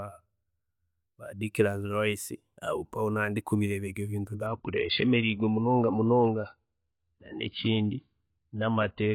ba- ba Ikland rice aho mpaho naaba ndi kubireeba ebyo bintu ndaba mpuriire ndi kurungi munonga munonga, na nekindi, namateeka,